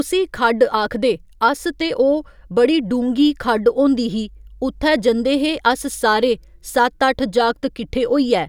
उसी खड्ड आखदे अस ते ओह् बड़ी डूंह्‌गी खड्ड होंदी ही उत्थै जंदे हे अस सारे सत्त अट्ठ जगत किट्ठे होइयै